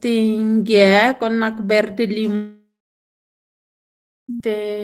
ngë, guꞌn nak verde limon, este